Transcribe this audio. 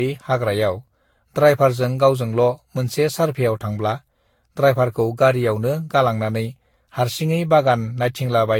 हाग्रायाव द्रायभारजों गावजोंल मोनसे सारभेयाव थांब् ला ड्रायभारखौ गारियावनो गालांनानै हारसिङै बागान नाइथिंलाबाइदोंमोन